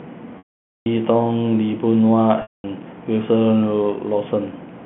Leo Tong Lee Boon Wang and Lawson